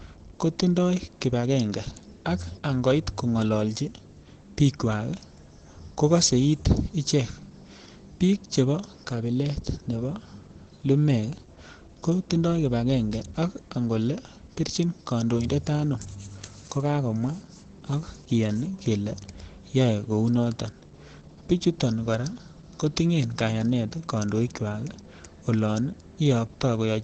kotindoi kibakenge ak angoit kongololchi biikwak kokose iit ichek, biik chebo kabilet nebo lumeek kotindo kibakenge ak angole birchin kondointet anum ko kakomwa ak kiyoni kelee yoe kounoton, bichuton kora kotiyen kayanet kondoikwak olon iyokto koyochi